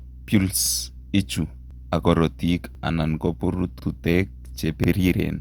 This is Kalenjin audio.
papules ichu ak korotik alan ko pururutek che piriren.